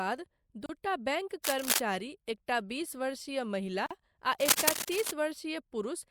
बाद, दूटा बैङ्क कर्मचारी, एकटा बीस वर्षीय महिला आ एकटा तीस वर्षीय पुरूष